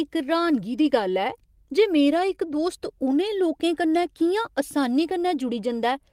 इक र्हानगी दी गल्ल ऐ जे मेरा इक दोस्त उ'नें लोकें कन्नै कि'यां असानी कन्नै जुड़ी जंदा